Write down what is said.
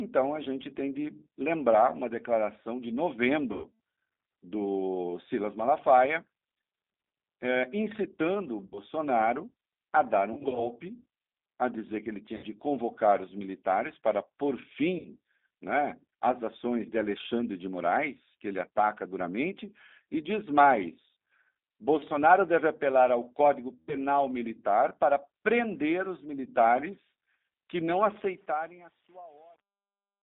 Então a gente tem de lembrar uma declaração de novembro do Silas Malafaia, é, incitando o Bolsonaro a dar um golpe, a dizer que ele tinha de convocar os militares para por fim né, as ações de Alexandre de Moraes, que ele ataca duramente, e diz mais: Bolsonaro deve apelar ao Código Penal Militar para prender os militares que não aceitarem a sua ordem de